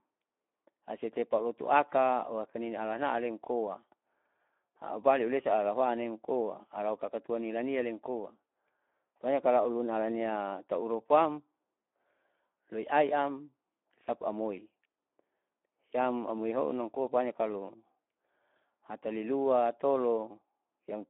asetiap aulotu aka oakaninialana alenkoa, aupaliaulesa alahuanem koa alau kakatua nilanialenkoa ponia kalo ulunalania tauropuam loiaiam sapuamoi siam amoi hounkoa pohanya kalo hatalilua tolo siam